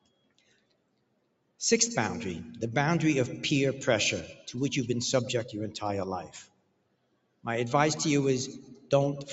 Sixth boundary, the boundary of peer pressure to which you've been subject your entire life. My advice to you is don't